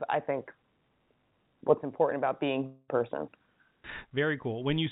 i think what's important about being person very cool. When you